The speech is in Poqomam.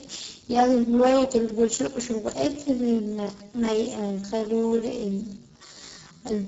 ya luego de que wula cha la k'uxb'al wa'ak na ye'em ruu' la